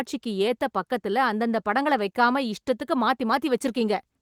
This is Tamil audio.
காட்சிக்கு ஏத்த பக்கத்துல, அந்தந்த படங்களை வைக்காமல் இஷ்டத்துக்கு மாத்தி மாத்தி வெச்சுருக்கீங்க...